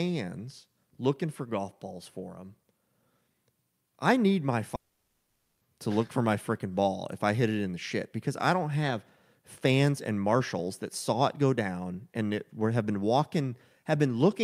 fans looking for golf balls for them. I need my five to look for my freaking ball if I hit it in the shit because I don't have fans and marshals that saw it go down and it were, have been walking, have been looking